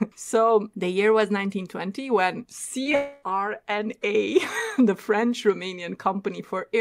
So the year was 1920 when CFRNA, the French Romanian company for